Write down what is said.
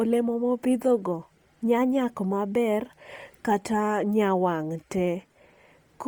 olemo ma opidho go nya nyak ma ber kata nya wang' te.